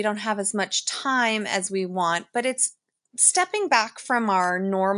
don't have as much time as we want, but it's stepping back from our normal